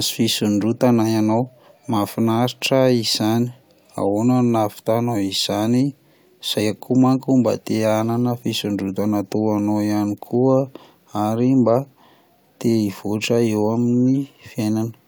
fisondrotana ianao, mahafinaritra izany, ahoana no navitanao an'izany? Zay koa manko mba te hanana fisondrotana toa anao ihany koa ary mba te hivoatra eo amin'ny fiainana.